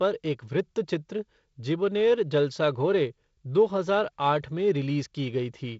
पर एक वृत्तचित्र, जीबनेर जलसाघोरे, दो हजार आठ में रिलीज़ की गई थी।